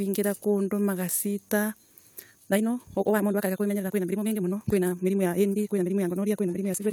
kundu makathie magacita. thaino mundu akarega kwimenyenara kwina maundu mengi muno kwina mirimu mingo muno. Kwina mirimu ya AID, kwina mirimu ya gonorrhea, kwina mirimu ya syphilis,